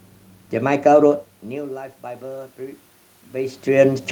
Jamaica Road New Life Bible Presbyterian